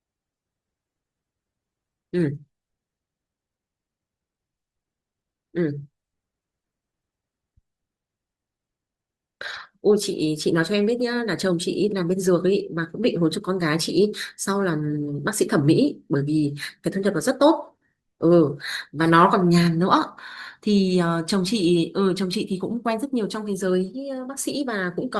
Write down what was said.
ừ ừ Ôi chị chị nói cho em biết nhá là chồng chị làm bên dược ấy mà cũng định hôn cho con gái chị sau làm bác sĩ thẩm mỹ bởi vì cái thu nhập nó rất tốt ừ và nó còn nhàn nữa thì ờ, chồng chị ừ, chồng chị thì cũng quen rất nhiều trong thế giới ờ, bác sĩ và cũng